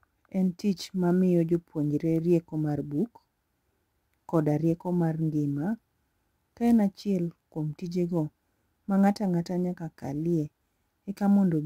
en tich mamiyo jopuonjore rieko mar buk, koda rieko mar ngima. Ka en achiel kuom tijego ma ng'ato ang'ata nyaka kalie, eka mondo